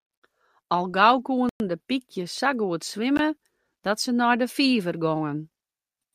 Al gau koenen de pykjes sa goed swimme dat se nei de fiver gongen.